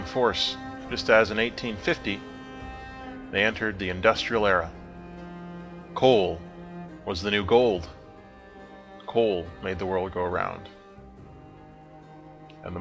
in force just as in 1850 they entered the industrial era. Coal was the new gold. Coal made the world go around, And the